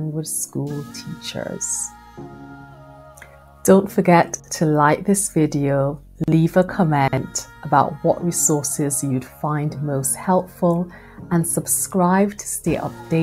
school teachers. Don't forget to like this video, leave a comment about what resources you'd find most helpful, and subscribe to stay updated